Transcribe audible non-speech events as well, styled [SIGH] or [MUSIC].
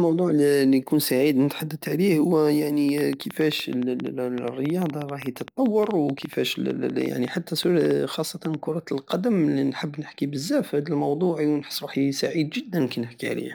الموضوع الي نكون سعيد نتحدت عليه هو يعني كيفاش [HESITATION] الرياضة راهي تطور وكيفاش ل- [HESITATION] يعني حتى س- خاصتا كرة القدم نحب نحكي بزاف في هاد الموضوع ونحس روحي سعيد جدا كي نحكي عليه